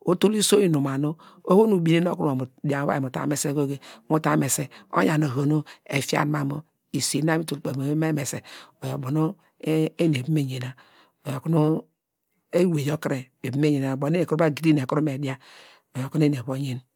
otul iso inumano oho nu ubinen oku nu wor mu dian mu uvai mu ta mese goge mu ta mese, oyan oho nu efiam mamu esi na itul kpeyi ewey eta mese oyo ubo nu eni eva me yena, oyo okunu ewey yor kire me yena, oyor ubo nu ekuru va gidi me dia oyor ubo nu eni eva yen.